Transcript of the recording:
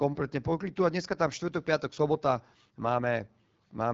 kompletne pokrytú a dneska tam štvrtok, piatok, sobota máme,